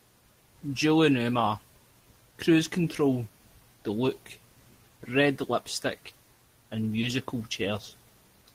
Julie Newmar"; "Cruise Control"; "The Look"; "Red Lipstick", and "Musical Chairs".